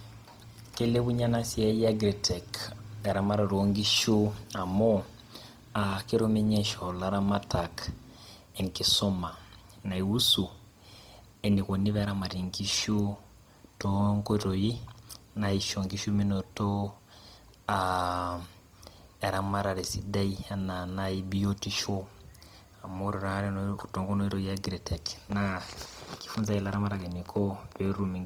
Keilepunye enasia e agritech eramatare onkishu amu ketumi nye aisho laramatak enkisuma naihusu enikuni peramati nkishu tonkoitoi naisho nkishu minoto aa eramatare sidai anaa nai biotisho amu ore nai tenaoitoi e [cs,Magritech kifunzae laramatak eniko petum